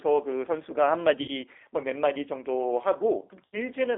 줘서 그 선수가 한마디 뭐 몇 마디 정도 하고 그 길지는